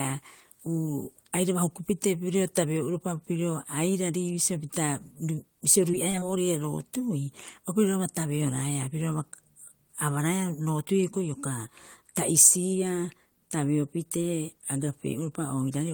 uu airaba hukupitee pirio tabeo'uropa pirio airari bisio pita bisio rui'aea boorire rootuui. o piroraba tabeoraea piroraba abaraea rootuui hioko'i ioka tasiia tabeopitee agapee'uopa oirarei